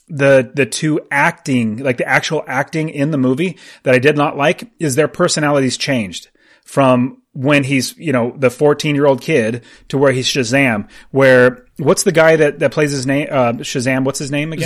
the the two acting, like the actual acting in the movie that I did not like is their personalities changed from when he's, you know, the 14-year-old kid to where he's Shazam, where what's the guy that that plays his name uh, Shazam, what's his name again?